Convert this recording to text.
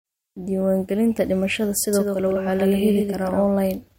Diiwaangelinta dhimashada sidoo kale waxaa laga heli karaa onlayn.